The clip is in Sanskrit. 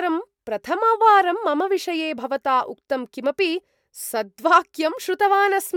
प्रथमवारं मम विषये भवता उक्तं किमपि सद्वाक्यं श्रुतवान् अस्मि।